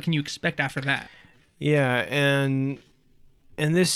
can you expect after that? Yeah, and and this